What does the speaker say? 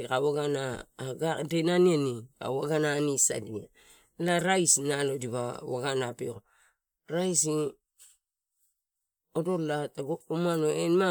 ha gaden aniani ka waga ani sadia elae raisi dipa wagana peko. Raisi odorola tagu, umado e nimani